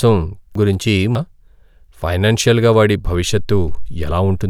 గురించి ఫైనాన్షియల్గా వాడి భవిష్యత్తు ఎలా